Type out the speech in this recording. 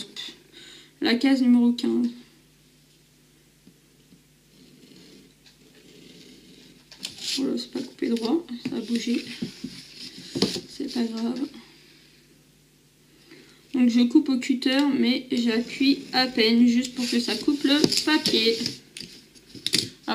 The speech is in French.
La case numéro 15. là, c'est pas coupé droit, ça a bougé. C'est pas grave je coupe au cutter, mais j'appuie à peine, juste pour que ça coupe le papier.